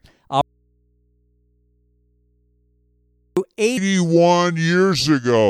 I'll 81 years ago